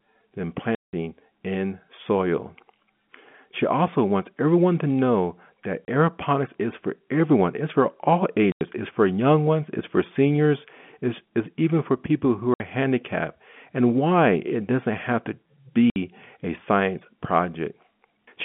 than planting in soil. She also wants everyone to know that aeroponics is for everyone. It's for all ages. It's for young ones. It's for seniors. It's, it's even for people who handicapped and why it doesn't have to be a science project. She